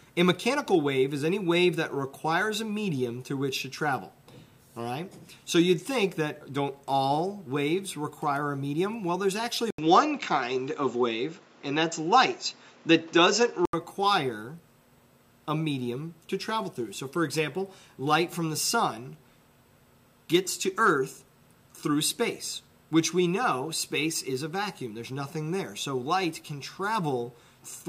A mechanical wave is any wave that requires a medium through which to travel all right? So you'd think that don't all waves require a medium? Well, there's actually one kind of wave, and that's light, that doesn't require a medium to travel through. So for example, light from the sun gets to Earth through space, which we know space is a vacuum. There's nothing there. So light can travel